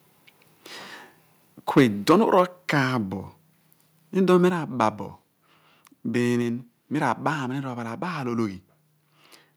ro kaaph bo r'abaano ni ro ophalabaal ologhi